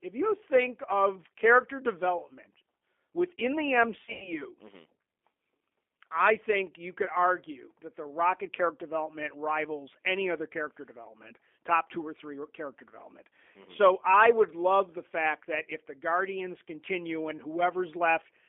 If you think of character development within the MCU, mm-hmm. I think you could argue that the Rocket character development rivals any other character development, top two or three character development. Mm-hmm. So I would love the fact that if the Guardians continue and whoever's left,